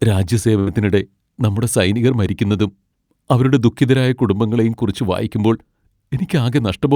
രാജ്യസേവനത്തിനിടെ നമ്മുടെ സൈനികർ മരിക്കുന്നതും അവരുടെ ദുഃഖിതരായ കുടുംബങ്ങളെയും കുറിച്ച് വായിക്കുമ്പോൾ എനിക്കാകെ നഷ്ടബോധം